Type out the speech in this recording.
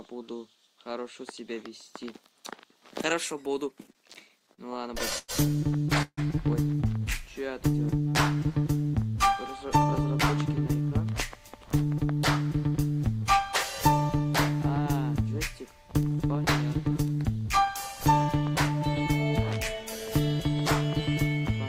буду хорошо себя вести. Хорошо буду. Ну ладно, блядь. Ой, что я тут делаю?